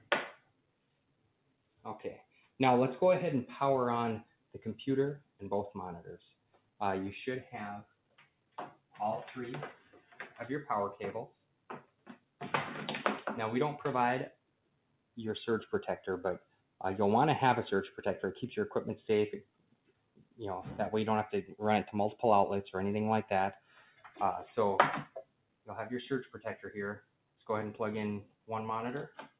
Okay, now let's go ahead and power on the computer and both monitors. Uh, you should have all three of your power cables. Now we don't provide your surge protector, but uh, you'll want to have a surge protector. It keeps your equipment safe. It, you know, that way you don't have to run it to multiple outlets or anything like that. Uh, so you'll have your surge protector here. Let's go ahead and plug in one monitor